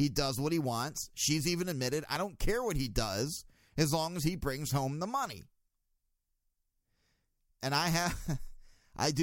He does what he wants. She's even admitted, I don't care what he does as long as he brings home the money. And I have, I do